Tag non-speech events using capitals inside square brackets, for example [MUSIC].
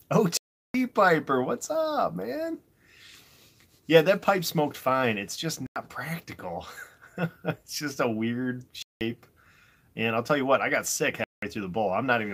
OTC Piper, what's up, man? Yeah, that pipe smoked fine. It's just not practical. [LAUGHS] it's just a weird shape. And I'll tell you what, I got sick halfway through the bowl. I'm not even